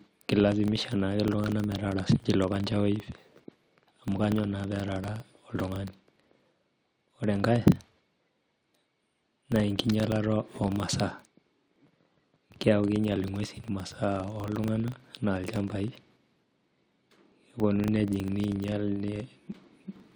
kilasimisha naake iltung'anak metaara sinye ilo kanchao. Amu kanyioo naa petara oltung'ani. Ore enkae, nenkinyalata omasaa. Keku kinyal ing'uesin imasaa oltung'anak enaa ilchambai, keponu nejing ninyal